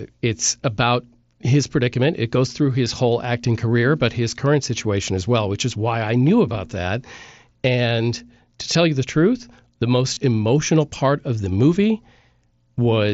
it's about his predicament. It goes through his whole acting career, but his current situation as well, which is why I knew about that. And to tell you the truth, the most emotional part of the movie was